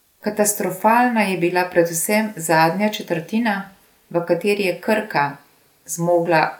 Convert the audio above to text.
Katastrofalna je bila predvsem zadnja četrtina, v kateri je Krka zmogla